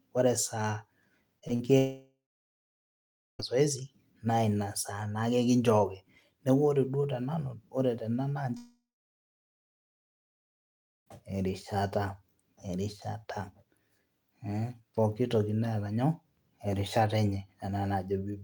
ore esaa enkiyeng'iyeng mazoezi naa ina saa naake kinchooki niaku ore duo tenanu ore tena nanchere erishata erishat mh pokitoki neeta nyoo erishata enye enaa enajo